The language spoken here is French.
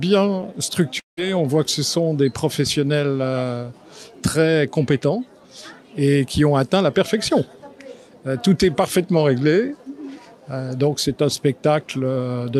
bien structuré. On voit que ce sont des professionnels euh, très compétents et qui ont atteint la perfection. Euh, tout est parfaitement réglé. donc c'est un spectacle de